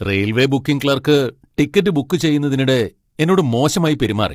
Railway booking clerk ticket book ചെയ്യുന്നതിനിടെ എന്നോട് മോശമായി പെരുമാറി.